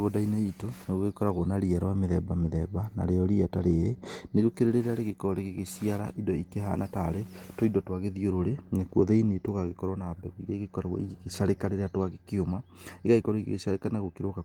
mĩgũnda-inĩ itũ nĩgũgĩkoragwo na ria rĩa mĩthemba mĩthemba, narĩo ria ta rĩrĩ nĩ gũkũrĩ rĩrĩa rĩgĩkoragwo rĩgĩgĩciara indo ikĩhana tarĩ tũindo twa gĩthiũrũrĩ, nakuo thĩinĩ kũgagĩkorwo na mbegũ iria igĩkoragwo igĩgĩcarĩka rĩrĩa twa gĩkĩũma, igagĩkorwo igĩgĩcarĩka na